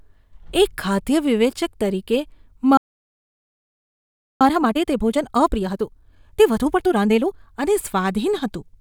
એક ખાદ્ય વિવેચક તરીકે મારા માટે તે ભોજન અપ્રિય હતું. તે વધુ પડતું રાંધેલું અને સ્વાદહીન હતું.